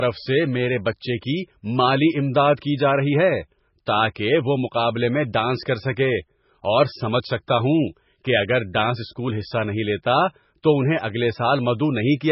طرف سے میرے بچے کی مالی امداد کی جا رہی ہے تاکہ وہ مقابلے میں ڈانس کر سکے اور سمجھ سکتا ہوں کہ اگر ڈانس اسکول حصہ نہیں لیتا تو انہیں اگلے سال مدعو نہیں کیا